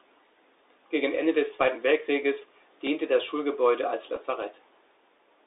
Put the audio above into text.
Gegen Ende des Zweiten Weltkrieges diente das Schulgebäude als Lazarett.